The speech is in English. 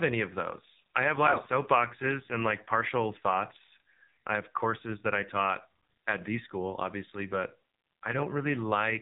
any of those. I have a lot oh. of soapboxes and like partial thoughts. I have courses that I taught at V School, obviously, but I don't really like